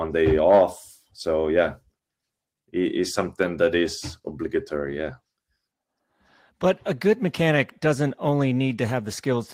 one day off so yeah it is something that is obligatory yeah but a good mechanic doesn't only need to have the skills to